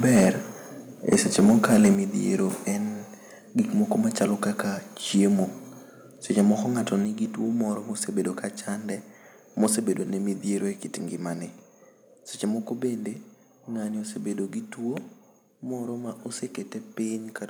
ber e seche ma o kale midhiero en gik moko ma chalo kaka chiemo seche moko ngato ni gi tuo moro ma osebedo ka chande ma osebedo ne mi dhiero e kit ngima ne seche moko bende ngani osebedo gi tuo moro ma osekete piny kata